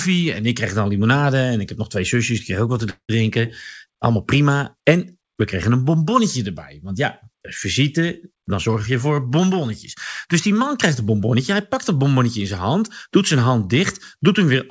koffie en ik kreeg dan limonade. En ik heb nog twee zusjes, die keer ook wat te drinken. Allemaal prima. En we kregen een bonbonnetje erbij. Want ja, visite, dan zorg je voor bonbonnetjes. Dus die man krijgt een bonbonnetje. Hij pakt dat bonbonnetje in zijn hand, doet zijn hand dicht, doet hem weer